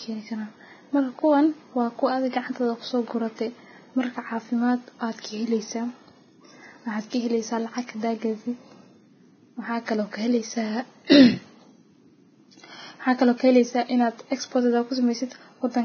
keeni karaa marka kuwan waa ku adag cantada kusoo gurato marka caafimaad aad ka helaysa, waxaad ka helaysa lacag daag dhiigi waxaa kaloo ka helisaa waxa ka loo keliisaa inaad export ku sameysid wadankan